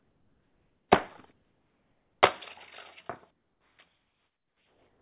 Cheap Samsung